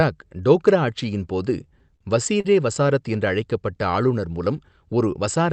லடாக் டோக்ரா ஆட்சியின் போது வஸீரே வஸாரத் என்று அழைக்கப்பட்ட ஆளுநர் மூலம் ஒரு